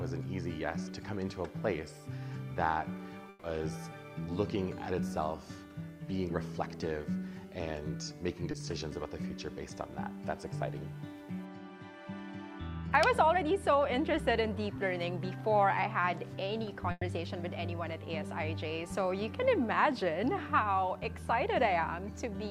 was an easy yes to come into a place that was looking at itself, being reflective, and making decisions about the future based on that. That's exciting. I was already so interested in deep learning before I had any conversation with anyone at ASIJ. So you can imagine how excited I am to be